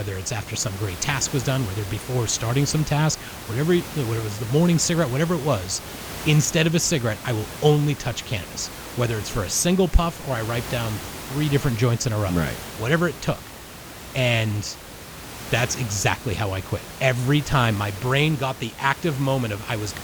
whether it's after some great task was done, whether before starting some task, whatever, whatever it was the morning cigarette, whatever it was, instead of a cigarette, I will only touch cannabis, whether it's for a single puff or I rip down three different joints in a row, right. whatever it took. And that's exactly how I quit. Every time my brain got the active moment of I was